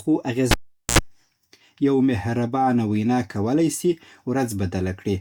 خو اغېزمنه یوه مهربانه وینا کولای شي ورځ بدله کړي.